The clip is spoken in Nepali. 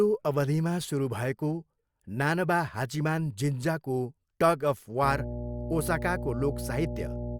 अवधिमा सुरु भएको, नानबा हाचिमान जिन्जाको टग, अफ, वार, ओसाकाको लोकसाहित्य